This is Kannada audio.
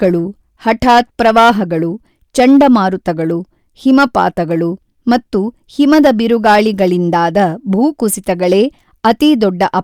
ಹಟಾತ್‌ ಪ್ರವಾಹಗಳು, ಚಂಡಮಾರುತಗಳು, ಹಿಮಪಾತಗಳು, ಮತ್ತು ಹಿಮದ ಬಿರುಗಾಳಿಗಳಿಂದಾದ ಭೂಕುಸಿತಗಳೇ ಅತಿ ದೊಡ್ಡ